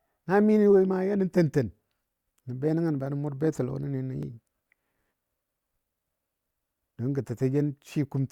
Na mi nə wo ma yanə tenten nə be nəngən be nə mʊr betəlɔnəni nə. yɨ nəngɔ gə tətejen swɨ